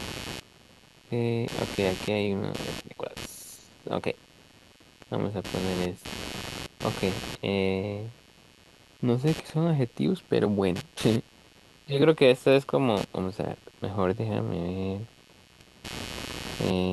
Okay, ok, aquí hay una de películas. Ok, vamos a poner es. Ok, eh, no sé qué son adjetivos, pero bueno. Yo creo que esta es como, vamos a ver, mejor déjame ver.